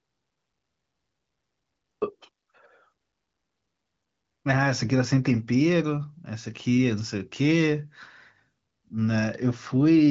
Ah, essa aqui tá sem tempero, essa aqui é não sei o quê, né? Eu fui